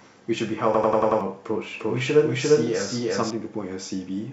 we should be healthier our approach we shouldn't see as something depoint at C_V